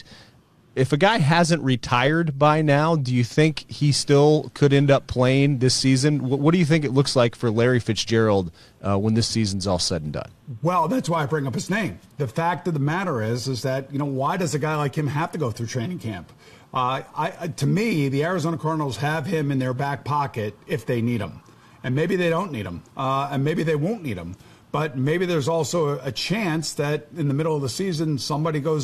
if a guy hasn't retired by now, do you think he still could end up playing this season? What, what do you think it looks like for Larry Fitzgerald uh, when this season's all said and done? Well, that's why I bring up his name. The fact of the matter is, is that you know why does a guy like him have to go through training camp? Uh, I, to me, the Arizona Cardinals have him in their back pocket if they need him, and maybe they don't need him, uh, and maybe they won't need him. But maybe there's also a chance that in the middle of the season, somebody goes